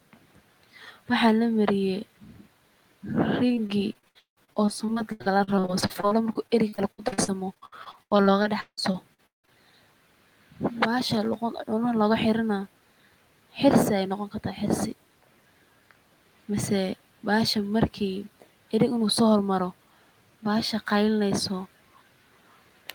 waxaa la mariye ringi oo sumad lagala rabo sifole marki eri kale kudarsamo oo loga dhax kaso, bahasha luqunta loga xiran na xirsi ayay noqon karta mise bahasha marki erig intu soo hor maro bahasha qaylineyso